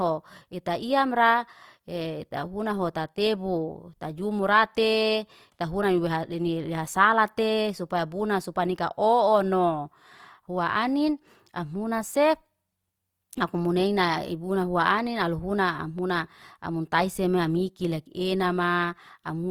ho. Ya taiyam ra ee ta funa ho ta tebu. Ta jumura te, ta funai le ni hasalate, supaya buna, supaya nika o ono. Hua anin am huna sef, akumuneina ibuna hua anin, alhuna am huna. Amun taise me amikile enama, am